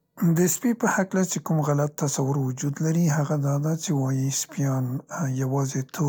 د سپي په هکله چې کوم غلط تصور وجود لري هغه دا ده چې وايي: سپیان ا یوازې تور